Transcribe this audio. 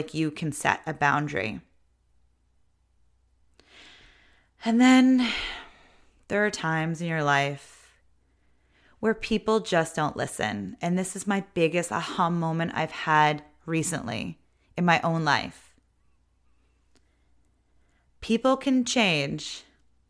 like you can set a boundary. And then there are times in your life where people just don't listen. And this is my biggest aha moment I've had recently in my own life. People can change,